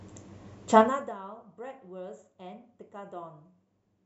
Chana Dal Bratwurst and Tekkadon